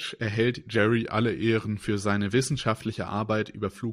erhält Jerry alle Ehren für seine wissenschaftliche Arbeit über